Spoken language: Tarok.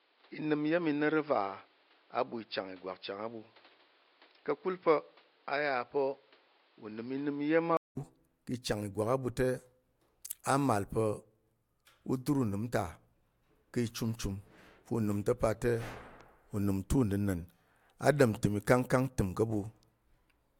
I nəm iya̱m noro va a ɓu chang ìgwak chang a ɓu ka̱kul pa̱ a yà pa̱ unəm i nəm iya̱m a ɓu te a màl u dər unəm nta ki ichumchum pu unəm to pa te, unəm ta̱ unəna̱n a ɗom ntəm ikangkang təm ka̱ ɓu.